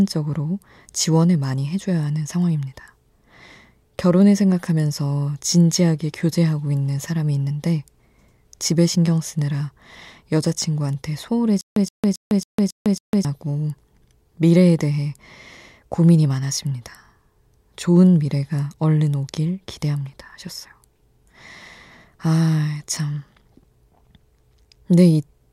시간적으로 지원을 많이 해줘야 하는 상황입니다. 결혼을 생각하면서 진지하게 교제하고 있는 사람이 있는데 집에 신경 쓰느라 여자친구한테 소홀해지는 미안하고 미래에 대해 고민이 많아집니다. 좋은 미래가 얼른 오길 기대합니다. 하셨어요. 아, 참. 근데 이